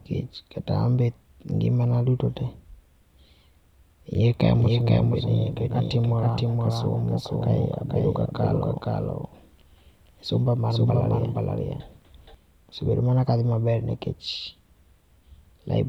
nikech kata anbe e ngimana duto tee, iye kae ema osemiyo kaka atimora, kaka asomo, kaka abedo kakalo somba mar mbalariany. Asebedo mana ka adhi maber nikech